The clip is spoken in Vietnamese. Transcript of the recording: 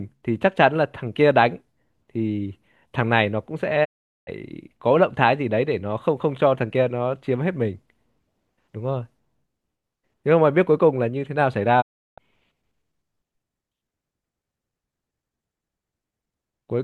thì chắc chắn là thằng kia đánh thì thằng này nó cũng sẽ phải có động thái gì đấy để nó không không cho thằng kia nó chiếm hết mình đúng rồi nhưng mà mày biết cuối cùng là như thế nào xảy ra cuối